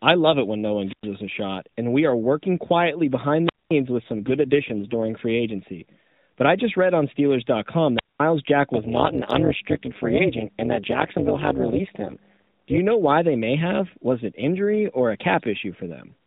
I love it when no one us a shot, and we are working quietly behind scenes with some good additions during free agency. But I just read on Steelers.com Myles Jack was not an unrestricted free agent and that Jacksonville had released him. Do you know why they may have? Was it injury or a cap issue for them?